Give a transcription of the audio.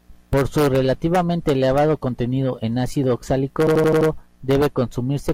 Por su relativamente elevado contenido en ácido oxálico, debe consumirse